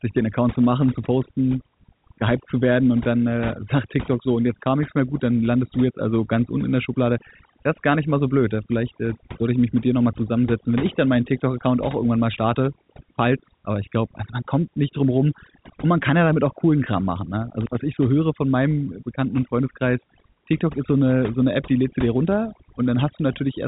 sich den Account zu machen, zu posten, gehypt zu werden und dann äh, sagt TikTok so, und jetzt kam nichts mehr gut, dann landest du jetzt also ganz unten in der Schublade. Das ist gar nicht mal so blöd. Ja. Vielleicht äh, sollte ich mich mit dir nochmal zusammensetzen, wenn ich dann meinen TikTok-Account auch irgendwann mal starte. Falls, aber ich glaube, also man kommt nicht drum rum und man kann ja damit auch coolen Kram machen. Ne? Also ich so höre von meinem Bekannten- und Freundeskreis, TikTok ist so eine, so eine App, die lädst du dir runter und dann hast du natürlich